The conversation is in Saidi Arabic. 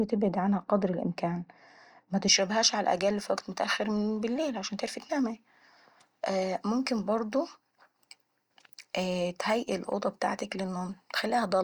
تبعدي عنها قدر الامكان. متشربيهاش ع الاجل بالليل عان تيعيرفي اتناماي. منكن برضو ايييه اتهيئي الاوضة ابتاعتك للنوم خليها